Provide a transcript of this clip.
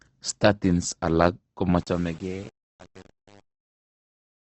Statins alak komachomekee ak kercheek alak